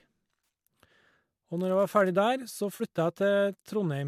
Og når jeg var ferdig der, så flytta jeg til Trondheim.